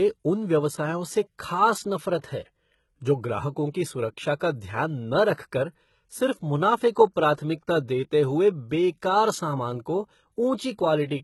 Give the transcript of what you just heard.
उन व्यवसायों से ख़ास नफ़रत है जो ग्राहकों की सुरक्षा का ध्यान न रखकर सिर्फ़ मुनाफ़े को प्राथमिकता देते हुए बेकार सामान को ऊँची क्वालिटी